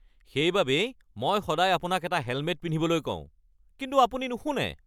সেইবাবেই মই সদায় আপোনাক হেলমেট এটা পিন্ধিবলৈ কওঁ, কিন্তু আপুনি নুশুনে।